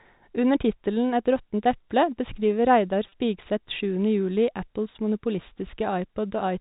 Under tittelen «Et råttent eple» beskriver Reidar Spigseth 7. juli Apples monopolistiske iPod- og